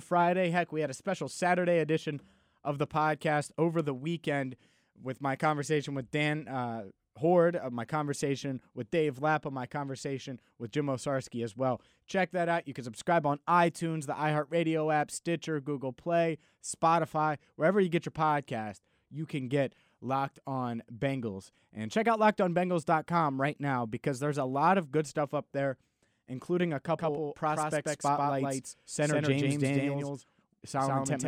Friday. Heck, we had a special Saturday edition of the podcast over the weekend with my conversation with Dan uh, Horde, of uh, my conversation with Dave Lapham, my conversation with Jim Owczarski as well. Check that out. You can subscribe on iTunes, the iHeartRadio app, Stitcher, Google Play, Spotify, wherever you get your podcast, you can get Locked On Bengals. And check out lockedonbengals.com right now because there's a lot of good stuff up there including a couple prospect spotlights. Center James Daniels, Solomon Tentman